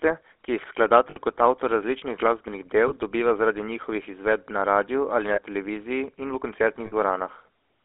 ki jih skladatelj kot avtor različnih glasbenih del dobiva zaradi njihovih izvedb na radiu ali televiziji in v koncertnih dvoranah.